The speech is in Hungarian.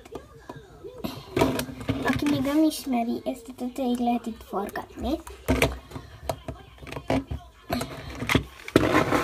aki még nem ismeri, ezt a tetejét lehet itt forgatni.